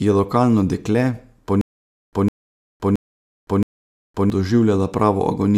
je lokalno dekle, po doživljala pravo